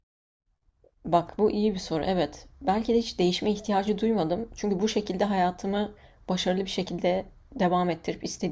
Bak bu iyi bir soru evet. Belki de hiç değişme ihtiyacı duymadım. Çünkü bu şekilde hayatımı başarılı bir şekilde devam ettirip istediğime